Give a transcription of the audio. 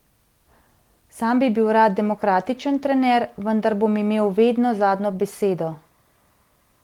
Sam bi bil rad demokratičen trener, vendar bom imel vedno zadnjo besedo.